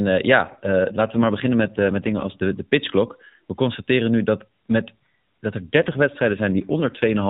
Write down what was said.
eh, ja, laten we maar beginnen met, met dingen als de, de pitchklok. We constateren nu dat, met, dat er 30 wedstrijden zijn die onder